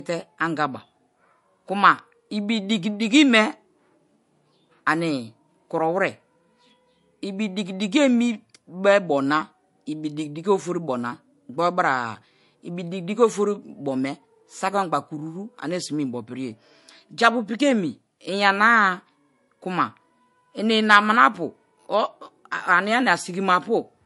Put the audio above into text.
ama ba kuma ibidiki diki me̱ ani̱ kuro̱we̱re̱, ibidiki omi̱ bo̱ na ibidikidiki o̱fo̱ri bo̱ gboru bara-a ibidikidiki ane̱ si̱ me̱ i̱na piri ye̱. Japu piki omi iyana ku̱ma i̱ni̱na mina pun or ania nia sigima apu